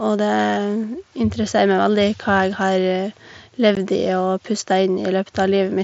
Og det interesserer meg veldig hva jeg har levd i og pusta inn i løpet av livet